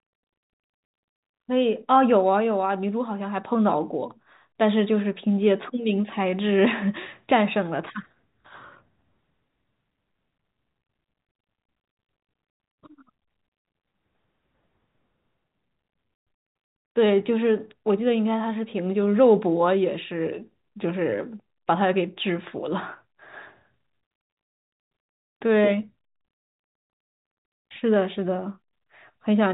可以啊，有啊有啊，女主好像还碰到过，但是就是凭借聪明才智 战胜了她。对，就是我记得应该他是凭就是肉搏也是就是把他给制服了。对，是的，是的，很想